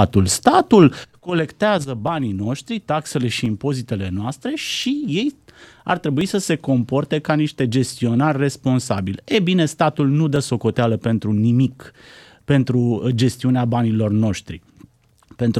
Statul colectează banii noștri, taxele și impozitele noastre și ei ar trebui să se comporte ca niște gestionari responsabili. E bine, statul nu dă socoteală pentru nimic, pentru gestiunea banilor noștri. Pentru